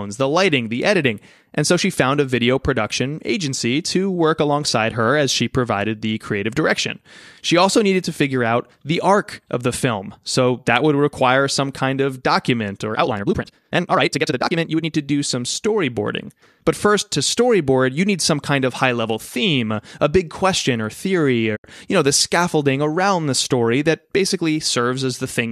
the lighting the editing and so she found a video production agency to work alongside her as she provided the creative direction she also needed to figure out the arc of the film so that would require some kind of document or outline or blueprint and all right, to get to the document, you would need to do some storyboarding. But first, to storyboard, you need some kind of high level theme, a big question or theory, or, you know, the scaffolding around the story that basically serves as the thing